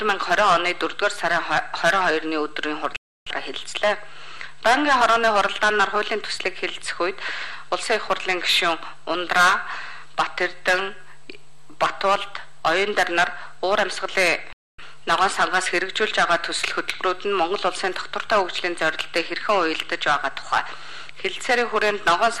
2020 оны 4-р сарын 22-ны өдрийн хуралдаанаараа хэлцлээ. Байнгын хорооны хуралдаанаар хуулийн төслийг хэлцэх үед улсын их хурлын гишүүн Ундраа Батэрдэн Батуулд оюун дарнаар уур амьсгалын ногоон сангаас хэрэгжүүлж байгаа төсөл хөтөлбөрүүд нь Монгол улсын доктортой хөгжлийн зорилттой хэрхэн уялдаж байгаа тухай. Хилцээрийн хүрээнд ногоон